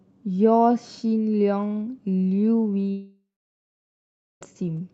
Yaw Shin Leong Liew Wee Sim